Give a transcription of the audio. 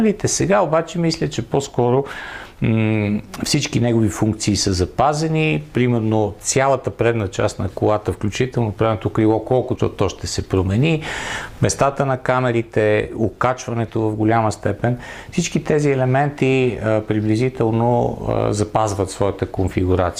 Сега обаче мисля, че по-скоро всички негови функции са запазени. Примерно цялата предна част на колата, включително предното крило, колкото защото то ще се промени. Местата на камерите, окачването в голяма степен. Всички тези елементи а, приблизително а, запазват своята конфигурация.